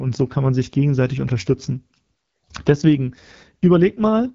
und so kann man sich gegenseitig unterstützen. Deswegen überleg mal,